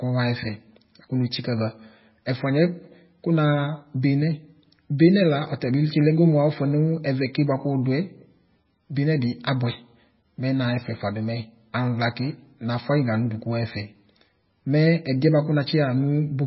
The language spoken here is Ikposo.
waxɛfɛ kʋ wetsika ba ɛfʋanɩɛ kʋnaxa benɛ benɛ la ɔtabɩ tsikɛ goo mʋ awʋfʋɛ nʋ ɛvɛke bʋakʋ wʋdʋɛ benɛbɩ abʋɛ mɛ naxɛfɛ fʋadʋ mɛ anʋvla ke nafʋayɩ lanʋ ʋdʋ kʋwaxɛfɛ mɛ ɛdiɛ bʋakʋ natsixa nʋ